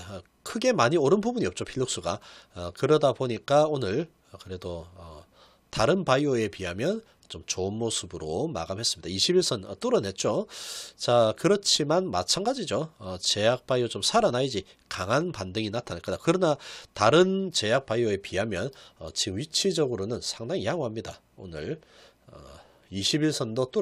어, 크게 많이 오른 부분이 없죠, 필룩스가. 어, 그러다 보니까 오늘 어, 그래도 어, 다른 바이오에 비하면 좀 좋은 모습으로 마감했습니다. 21선 어, 뚫어냈죠. 자, 그렇지만 마찬가지죠. 어, 제약 바이오 좀 살아나야지 강한 반등이 나타날 거다. 그러나 다른 제약 바이오에 비하면 어, 지금 위치적으로는 상당히 양호합니다. 오늘 어, 21선도